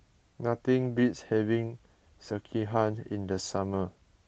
nothing beats having Sekihan in the summer